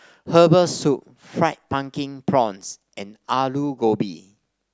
Herbal Soup Fried Pumpkin Prawns and Aloo Gobi